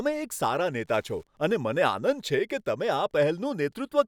એક સારા નેતા છો અને મને આનંદ છે કે તમે આ પહેલનું નેતૃત્વ